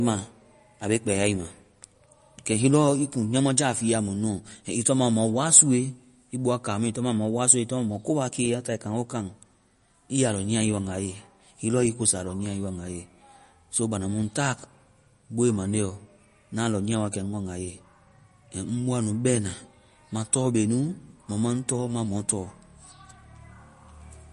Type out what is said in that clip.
ma. a be kpɛya i ma. Kɛ hiŋi lɔ ii kuŋ ndiamɔja fiya mɔnuɔ, and ii tɔma mo wasue, ii bɔa kaamu, ii tɔ ma mɔ wasue. Ii tɔŋ mɔ kobake. Ya tae kaŋ ii tɔ mɔ kobakee, ya tae kaŋgokan, ii ya lɔ nyia ii waŋga ye. Hini lɔ ii kosa lɔ nyiia, ii ya lɔ nyiia ii waŋga ye. so banda mu ŋ ta boe manda, na lɔ nyia wakɛ ŋ waŋga ye. And ŋ bɔa nu bɛna. Ma tɔ be nu, mɔ maŋ tɔ, ma mɔ tɔ.